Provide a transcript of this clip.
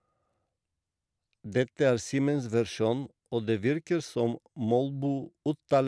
- Dette er Simens versjon og det virker som molbouttalelser